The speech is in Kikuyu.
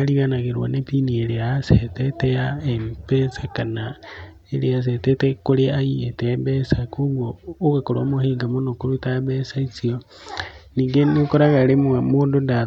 nĩariganagĩrwo nĩ pini ĩria acetete ya M-pesa kana ĩrĩa acetete kũrĩa aigĩte mbeca kũguo ũgakorwo mũhĩnga mũno kũruta mbeca icio. Ningĩ nĩũkoraga rĩmwe mũndũ